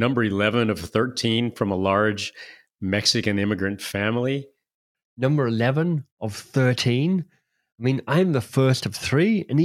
number 11 of 13 from a large Mexican immigrant family. Number 11 of 13? I mean, I'm the first of three, and